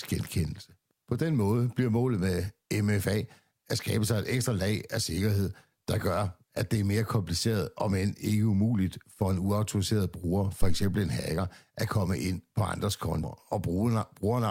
ansigtsgenkendelse. På den måde bliver målet med MFA at skabe sig et ekstra lag af sikkerhed, der gør, at det er mere kompliceret, om end ikke umuligt for en uautoriseret bruger, for eksempel en hacker, at komme ind på andres konti. og brugernavn,